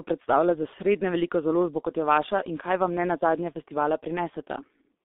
to predstavlja za srednje veliko založbo kot je vaša in kaj vam nenazadnje festivala prineseta?